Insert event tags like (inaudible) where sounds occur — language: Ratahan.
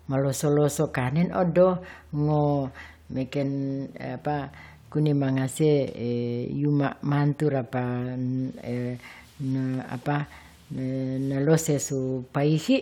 malosoloso kanen odoh mo meken (hesitation) kunimangase yuma' mantu rapa (hesitation) nelose su paihi'